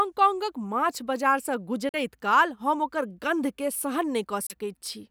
हॉन्गकॉन्गक माछ बाजारसँ गुजरैत काल हम ओकर गन्धकेँ सहन नहि कऽ सकैत छी।